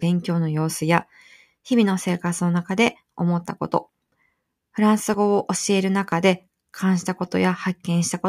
勉強の様子や、日々の生活の中で思ったこと、フランス語を教える中で感じたことや発見したこ